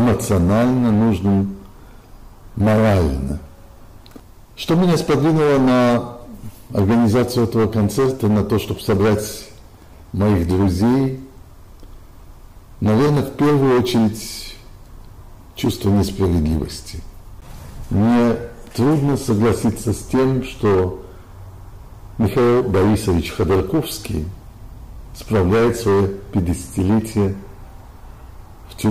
эмоционально, нужным морально. Что меня сподвинуло на организацию этого концерта, на то, чтобы собрать моих друзей, наверное, в первую очередь чувство несправедливости. Мне трудно согласиться с тем, что Михаил Борисович Ходорковский справляет свое 50-летие в